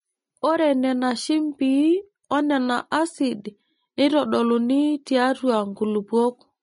Ore Nena shimbii onena asid neitodoluni tiatua nkulupuok.